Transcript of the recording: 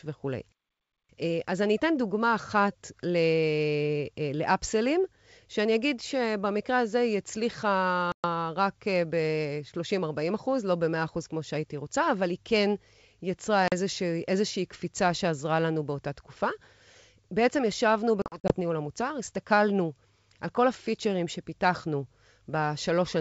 וכולי. אז אני אתן דוגמה אחת לאפסלים, שאני אגיד שבמקרה הזה היא הצליחה רק אה, ב-30-40 אחוז, לא ב-100 אחוז כמו שהייתי רוצה, אבל היא כן יצרה איזושהי, איזושהי קפיצה שעזרה לנו באותה תקופה. בעצם ישבנו בקבוצת ניהול המוצר, הסתכלנו על כל הפיצ'רים שפיתחנו בשלוש